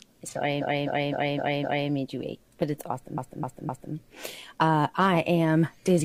Sorry, I made you wait, but it's awesome. Uh, I am Daisy